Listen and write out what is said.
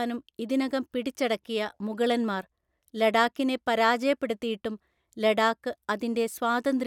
ഇതിനകം പിടിച്ചടക്കിയ മുഗളന്മാർ ലഡാക്കിനെ പരാജയപ്പെടുത്തിയിട്ടും ലഡാക്ക് അതിന്റെ സ്വാതന്ത്ര്യം